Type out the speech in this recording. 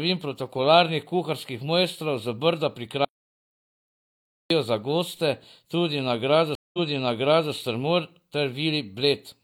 protokolarnih kuharskih mojstrov z Brda pri Kranju, za goste tudi na Gradu Strmol ter Vili Bled.